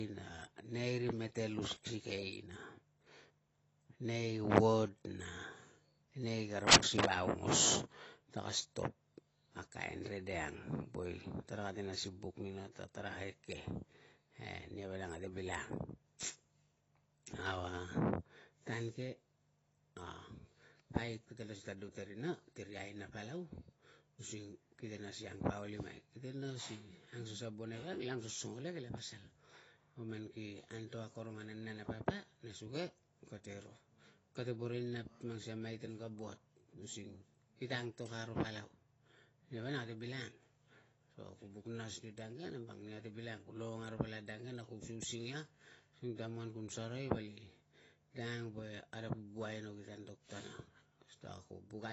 na nei ri mete lu siksikei na nei ward na nei kara po siva aungos. Taka stop na kain rede ang woe tara kate nas ni buk nina ta tara akeke, e nia, nia vanang kate bilang. au, a tan ke, a pait kate nas ni tadut e rina ti ri aina palau using kite nas ni angpaulimai, kite nas ni angsasabonai le kila ang sosongo le kila pasal. Au man ki antok akorong a nana na papa, nesuge kate ro. Kate boro i nap ti mang sikei a maiten ka buat using kita antok aro palau. Ninia vanang kate bilangang. So ku buk nas ni dang ke, nambang nia kate bilangang. Ku longong aro palau na dang ke na ku usiusing ia sing danguan kun sarai val dang ang woe kara bubu aina aino kita antok tatana. Kuo nas ta ku buk